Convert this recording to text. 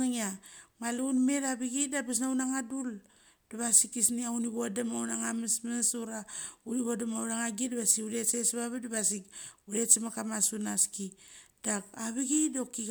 nung ia ngua lu da met avi chai da am bes na unangnga dul. Diva sik kisnea uni bon dum bauthanga mesmes ura uthi vodum ba uthangnga git divas chule sa savavet dava sik uthet sama kama sunaski dak avi chai da choki